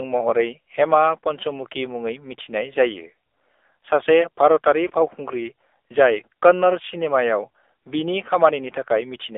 महरै हेमा पंचमुखी मुङै मिथिनाय जायो, सासे भारतारि फावखुंग्रि जाय कन्नड़ सिनेमाआव बिनि खामानिनि थाखाय मिथिनाय